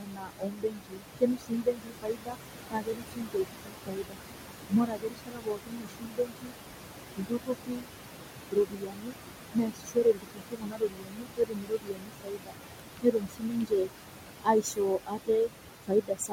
ina ombenkii. Ketum si benkii faida, na ketum sinche ilturrurri faida. Amu ore ake erishata pookin naisho ebenki ilturrurri iropiyiani, neasishore ilturrurri kuna ropiyaiani, netum iropiyiani faida. Netum sininche aishoo ate faida